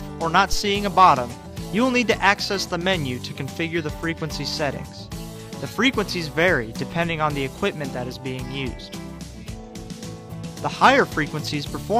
or not seeing a bottom, you will need to access the menu to configure the frequency settings. The frequencies vary depending on the equipment that is being used. The higher frequencies perform